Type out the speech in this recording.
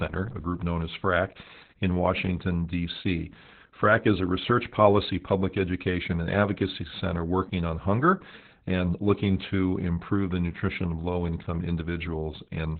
Center, a group known as FRAC, in Washington, D.C. FRAC is a research policy, public education, and advocacy center working on hunger and looking to improve the nutrition of low income individuals and